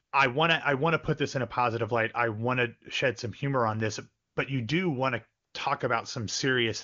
I want to, I want to put this in a positive light. I want to shed some humor on this, but you do want to talk about some serious